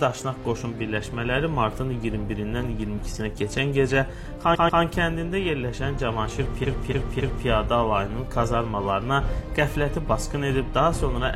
daşnaq qoşun birləşmələri əməkləri martın 21-dən 22-sinə keçən gecə Xankəndində yerləşən Cavanşir piyada alayının kazarmalarına qəfləti basqın edib daha sonra